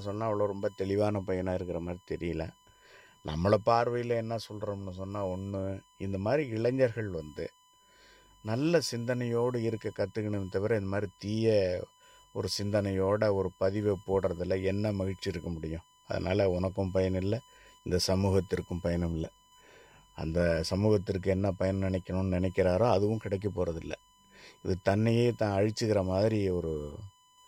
சொன்னால் அவ்வளோ ரொம்ப தெளிவான பையனாக இருக்கிற மாதிரி தெரியல நம்மளை பார்வையில் என்ன சொல்கிறோம்னு சொன்னால் ஒன்று இந்த மாதிரி இளைஞர்கள் வந்து நல்ல சிந்தனையோடு இருக்க கற்றுக்கணும் தவிர இந்த மாதிரி தீய ஒரு சிந்தனையோட ஒரு பதிவை போடுறதில் என்ன மகிழ்ச்சி இருக்க முடியும் அதனால் உனக்கும் பயனில்லை இந்த சமூகத்திற்கும் பயனும் இல்லை அந்த சமூகத்திற்கு என்ன பயன் நினைக்கணும்னு நினைக்கிறாரோ அதுவும் கிடைக்க போகிறதில்ல இது தன்னையே தான் அழிச்சுக்கிற மாதிரி ஒரு